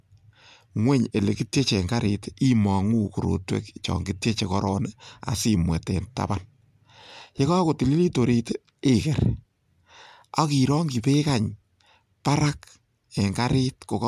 Ng'weny ele kityeche en karit imong'u korotwek chon kityeche korong asimwet en taban. Ye kagotililit orit iger ak irongi beek any barak en karit ko